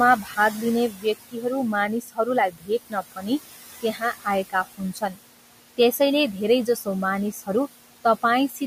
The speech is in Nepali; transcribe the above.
भाग लिने व्यक्तिहरू मानिसहरूलाई भेट्न पनि त्यहाँ आएका हुन्छन्, त्यसैले धेरैजसो मानिसहरू तपाईँसित